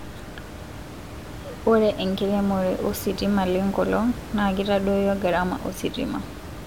ore enkiremore o sitima le nkelong naa kitadoyio gharama ositima